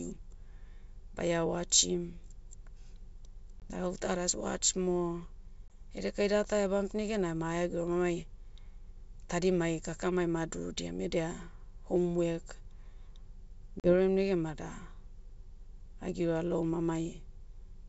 Baia watchim. Da gauta las watch moh. Edekai data bump negena ma aegirom amai, tadimai kakamai ma adurudiam edia, homework. Beorem negen mada, ah giroa loum amai,